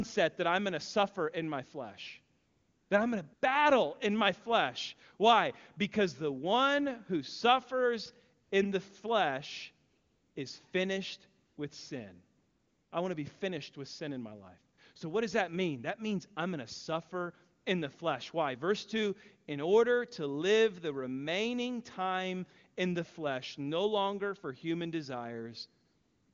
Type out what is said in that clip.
mindset that I'm going to suffer in my flesh, that I'm going to battle in my flesh. Why? Because the one who suffers in the flesh is finished with sin. I want to be finished with sin in my life. So, what does that mean? That means I'm going to suffer in the flesh. Why? Verse 2 In order to live the remaining time in the flesh, no longer for human desires,